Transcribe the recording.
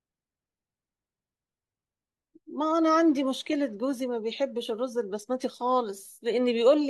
ما انا عندي مشكلة جوزي ما بيحبش الرز البسمتي خالص لان بيقول